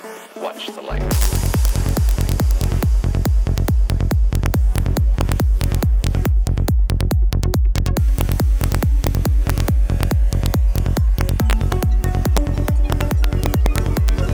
now. Watch the light.